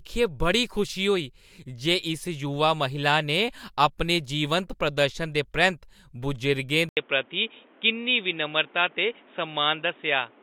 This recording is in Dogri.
दिक्खियै बड़ी खुशी होई जे इस युवा महिला ने अपने जीवंत प्रदर्शन दे परैंत्त बजुर्गें दे प्रति किन्नी विनम्रता ते सम्मान दस्सेआ।